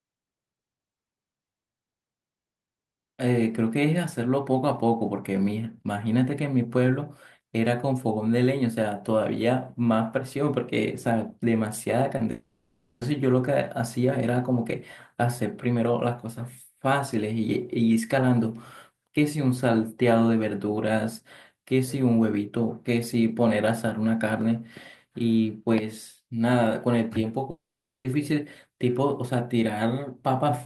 Eh, creo que es hacerlo poco a poco, porque mi, imagínate que en mi pueblo era con fogón de leña, o sea, todavía más presión, porque, o sea, demasiada candela. yo lo que hacía era como que hacer primero las cosas fáciles y, y escalando que si un salteado de verduras, que si un huevito, que si poner a asar una carne y pues nada, con el tiempo difíciles, tipo, o sea, tirar papas